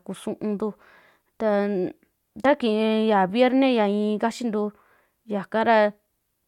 kusu'untu tan takii ya vierne, ya i'i kachintuu yakara